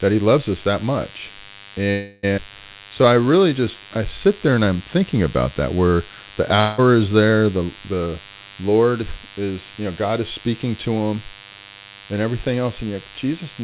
that he loves us that much. And so I really just I sit there and I'm thinking about that where the hour is there, the the Lord is, you know, God is speaking to him and everything else and yet Jesus